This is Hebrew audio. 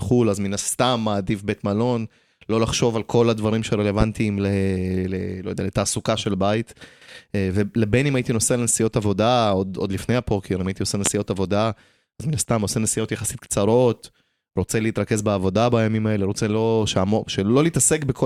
בחו"ל, אז מן הסתם מעדיף בית מלון, לא לחשוב על כל הדברים שרלוונטיים ל... ל... לא יודע, לתעסוקה של בית. אה, ובין אם הייתי נוסע לנסיעות עבודה, עוד, עוד לפני הפוקר, אם הייתי עושה נסיעות עבודה, אז מן הסתם עושה נסיעות יחסית קצרות, רוצה להתרכז בעבודה בימים האלה, רוצה לא, שעמו, שלא להתעסק בכל